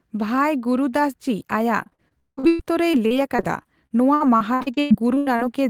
ᱵᱷᱟᱭ ᱜᱩᱨᱩᱫᱟᱥᱡᱤ ᱟᱭᱟᱜ 'ᱠᱚᱵᱤᱛᱛᱚᱹ' ᱨᱮᱭ ᱞᱟᱹᱭ ᱟᱠᱟᱫᱟ, ᱱᱚᱣᱟ ᱢᱟᱦᱟ ᱨᱮᱜᱮ ᱜᱩᱨᱩ ᱱᱟᱱᱚᱠ ᱮ